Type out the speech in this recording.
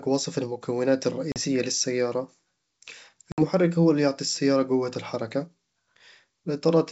وصف المكونات الرئيسية للسيارة؟ المحرك هو اللي يعطي السيارة قوة الحركة الإطارات